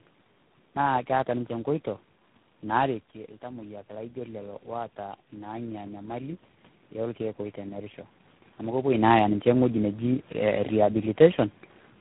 naa keeta ninche nkoitoi natetie iltamoyiak laijo lelo looata naa Ina nyamali oorkiek